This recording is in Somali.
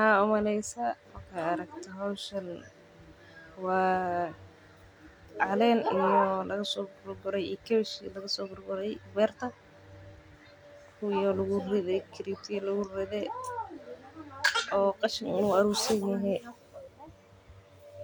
u maleysa marki aa aragto hoshan waa calen laga sogure beerta oo meel lagu aruriye waye.